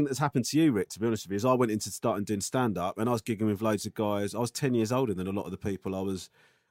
that's happened to you, Rick. To be honest with you, is I went into starting doing stand up and I was gigging with loads of guys. I was ten years older than a lot of the people I was